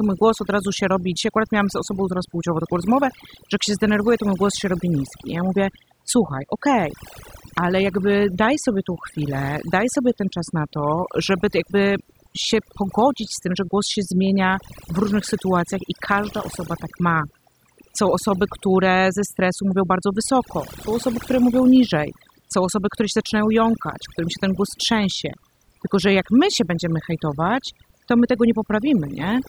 mój głos od razu się robi. Dzisiaj akurat miałam z osobą transpłciową taką rozmowę, że jak się zdenerwuję, to mój głos się robi niski. Ja mówię, słuchaj, okej, okay, ale jakby daj sobie tą chwilę, daj sobie ten czas na to, żeby jakby się pogodzić z tym, że głos się zmienia w różnych sytuacjach i każda osoba tak ma. Są osoby, które ze stresu mówią bardzo wysoko, są osoby, które mówią niżej, są osoby, które się zaczynają jąkać, którym się ten głos trzęsie. Tylko, że jak my się będziemy hejtować, to my tego nie poprawimy, nie?